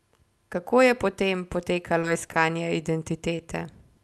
Kako je po tem potekalo iskanje identitete?